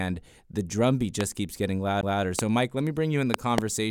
and the drumbeat just keeps getting louder. So, Mike, let me bring you in the conversation.